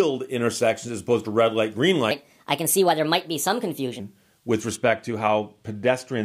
intersections as opposed to red light, green light, I can see why there might be some confusion with respect to how pedestrians